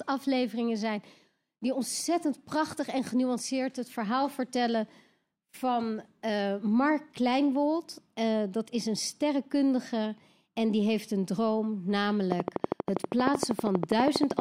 afleveringen zijn die ontzettend prachtig en genuanceerd het verhaal vertellen van eh, Mark Kleinwold. Eh, dat is een sterrenkundige en die heeft een droom, namelijk het plaatsen van duizend